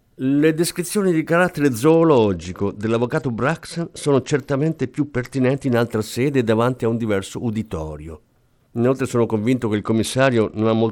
Le descrizioni di carattere zoologico dell'avvocato Braxan sono certamente più pertinenti in altra sede e davanti a un diverso uditorio. Inoltre sono convinto che il commissario non ha molto